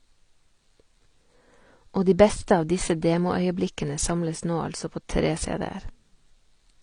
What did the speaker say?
Og de beste av disse demoøyeblikkene samles nå altså på tre cd-er.